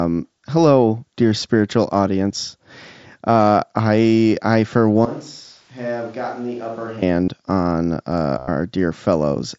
Um Hello, dear spiritual audience. Uh, I I for once have gotten the upper hand on uh, our dear fellows,